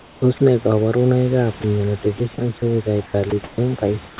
Tos nee koborunoikab Immunodeficiency with hyper IgM type